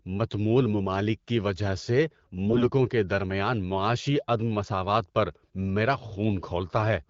متمول ممالک کی وجہ سے ملکوں کے درمیان معاشی عدم مساوات پر میرا خون کھولتا ہے۔